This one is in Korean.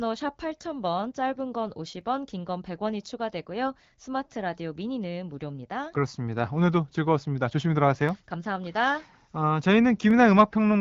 샵 8000번, 짧은 건 50원, 긴 건 100원이 추가되고요. 스마트 라디오 미니는 무료입니다. 그렇습니다. 오늘도 즐거웠습니다. 조심히 들어가세요. 감사합니다. 어, 저희는 김윤아 음악평론가